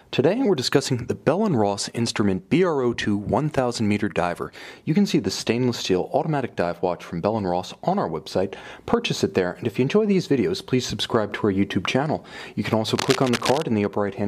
Today we're discussing the Bell & Ross Instrument BR02 1000 meter diver. You can see the stainless steel automatic dive watch from Bell & Ross on our website, purchase it there, and if you enjoy these videos, please subscribe to our YouTube channel. You can also click on the card in the upper right hand